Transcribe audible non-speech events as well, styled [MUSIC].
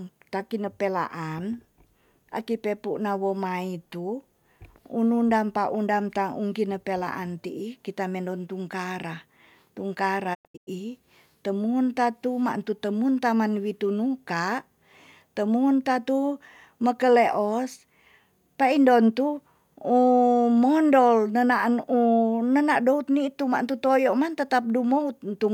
ta kine pelaan. aki pe pu womai tu unun dan ta undam ta un kine pelaan ti'i kita mendon tungkara. tungkara ti'ii, temun tatu ma an tu- te mun taman witu nungka temun tatu meke leos paindon tu [HESITATION] mondol ne naan [HESITATION] nena dout ni tu ma mantu toyo man tetap dumout